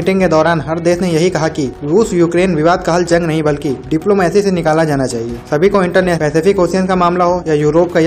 meeting के दौरान हर देश ने यही कहा की रूस यूक्रेन विवाद का हल जंग नहीं बल्कि डिप्लोमेसी ऐसी निकाला जाना चाहिए चाहिए सभी को इंटरनेशनल पैसिफिक ओशियन का मामला हो या यूरोप का